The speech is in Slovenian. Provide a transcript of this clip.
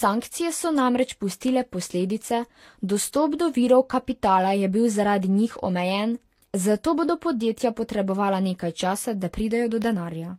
Sankcije so namreč pustile posledice, dostop do virov kapitala je bil zaradi njih omejen, zato bodo podjetja potrebovala nekaj časa, da pridejo do denarja.